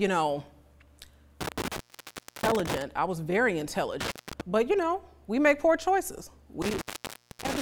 you know, I was very intelligent. But you know, we make poor choices we,